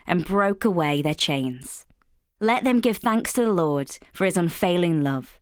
and broke away their chains. Let them give thanks to the Lord for his unfailing love